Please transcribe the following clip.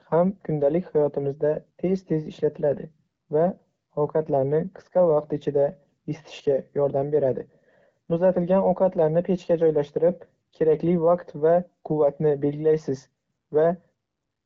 ham kundalik hayotimizda tez-tez ishlatiladi va ovqatlarni qisqa vaqt ichida isitishga yordam beradi. Muzlatilgan ovqatni pechga joylashtirib, kerakli vaqt va quvvatni belgilaysiz va